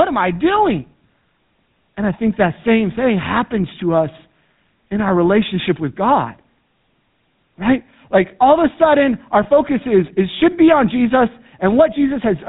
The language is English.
am I doing? And I think that same thing happens to us in our relationship with God, right? Like all of a sudden, our focus is, is should be on Jesus and what Jesus has